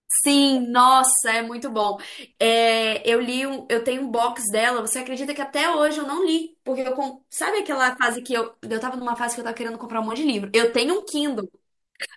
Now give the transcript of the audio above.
Sim, nossa, é muito bom. É, eu li um, eu tenho um box dela. Você acredita que até hoje eu não li? Porque eu, com- sabe aquela fase que eu, eu tava numa fase que eu tava querendo comprar um monte de livro. Eu tenho um Kindle,